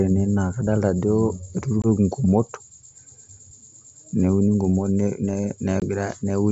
tene adolita ajo etuturoki igumot, neuni